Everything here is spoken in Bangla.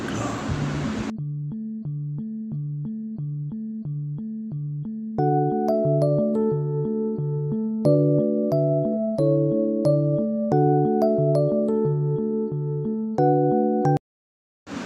দু